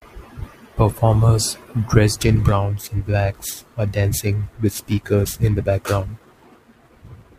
Performers dressed in browns and blacks are dancing with speakers in the background.